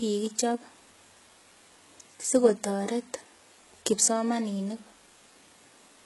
nekokichob sikotoret kipsomaninik